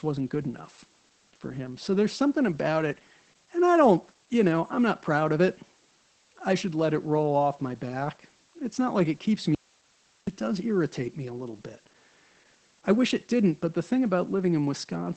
wasn't good enough for him. So there's something about it, and I don't, you know, I'm not proud of it. I should let it roll off my back. It's not like it keeps me it does irritate me a little bit I wish it didn't, but the thing about living in Wisconsin